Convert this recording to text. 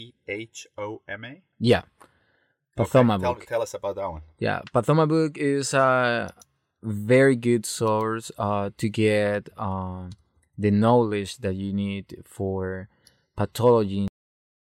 H O M A. Yeah. Pathoma okay, book. Tell, tell, us about that one. Yeah, Pathoma book is a very good source uh, to get uh, the knowledge that you need for pathology in